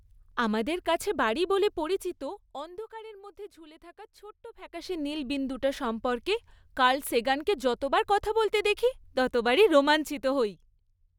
আমাদের কাছে বাড়ি বলে পরিচিত অন্ধকারের মধ্যে ঝুলে থাকা ছোট্ট ফ্যাকাশে নীল বিন্দুটা সম্পর্কে কার্ল সেগানকে যতবার কথা বলতে দেখি ততবারই রোমাঞ্চিত হই।